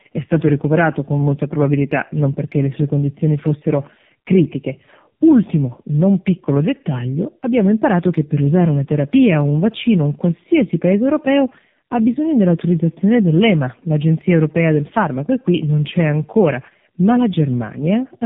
è stato ricoverato con molta probabilità, non perché le sue condizioni fossero critiche Ultimo, non piccolo dettaglio, abbiamo imparato che per usare una terapia o un vaccino in qualsiasi paese europeo ha bisogno dell'autorizzazione dell'EMA, l'Agenzia Europea del Farmaco, e qui non c'è ancora, ma la Germania ha